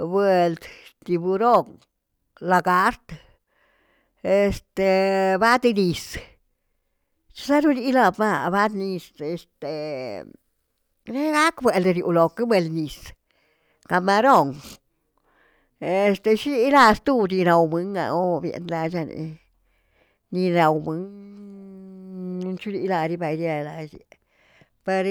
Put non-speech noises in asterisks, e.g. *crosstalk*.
buelt tiburón, lagart este ba de nist, chlaꞌnolilaꞌ ba'a ba nistə *hesitation* nerakb *unintelligible* nil ke bel nis camaron este shira sto dirawbaꞌo bendallaꞌ, *hesitation* niraw buen nichureraꞌbayeꞌ lalleꞌ